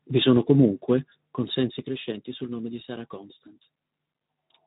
Vi sono comunque consensi crescenti sul nome di Sarah Constant.